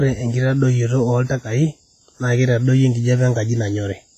ore enkitadoyio ooltakai na reitadoyio enkijape enkaji nanyori